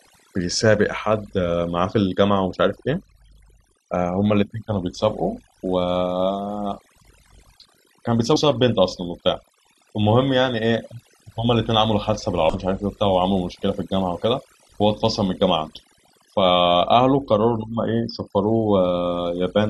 بيسابق حد آه، معاه في الجامعة ومش عارف إيه آه، هما الاتنين كانوا بيتسابقوا وكان بيتسابقوا بسبب بنت اصلا وبتاع المهم يعني ايه هما الاتنين عملوا حادثه بالعربيه ومش عارف ايه وبتاع وعملوا مشكله في الجامعه وكده فهو اتفصل من الجامعه عنده فاهله قرروا ان هما ايه سفروه آه، اليابان